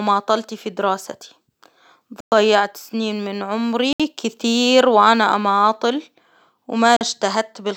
مماطلتي في دراستي، ضيعت سنين من عمري كتير وأنا أماطل، وما إجتهدت